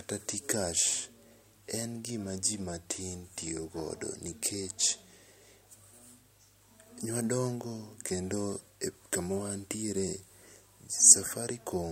kata tkash en gi ma ji matin tiyo godo nikech ne wadongo kendo ka wan tiere safaricom